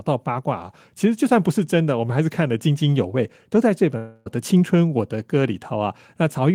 道八卦啊，其实就算不是真的，我们还是看得津津有味。都在这本的青春我的歌》里头啊。那曹玉